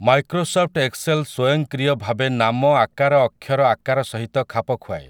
Microsoft Excel ସ୍ୱୟଂକ୍ରିୟ ଭାବେ ନାମ ଆକାର ଅକ୍ଷର ଆକାର ସହିତ ଖାପଖୁଆଏ ।